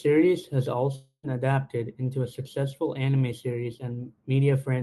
series has also adapted into a successful anime series and media